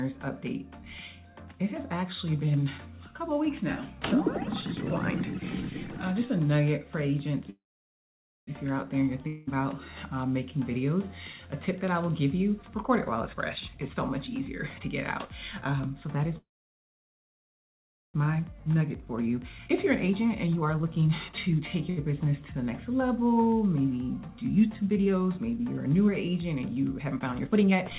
update. It has actually been a couple weeks now. let's oh, just rewind. Uh, just a nugget for agents if you're out there and you're thinking about uh, making videos. A tip that I will give you, record it while it's fresh. It's so much easier to get out. Um, so that is my nugget for you. If you're an agent and you are looking to take your business to the next level, maybe do YouTube videos, maybe you're a newer agent and you haven't found your footing yet,